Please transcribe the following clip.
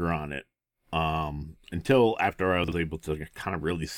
on it um, until after I was able to kind of really